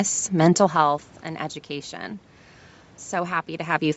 mental health, and education. So happy to have you.